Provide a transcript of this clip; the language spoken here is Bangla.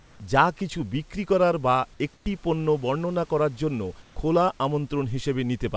যা কিছু বিক্রি করার বা একটি পণ্য বর্ণনা করার জন্য খোলা আমন্ত্রণ হিসাবে নিতে